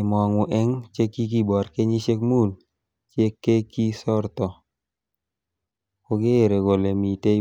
Kemongu eng chekikibor kenyisiek mut che kekisorto kokere kole mitei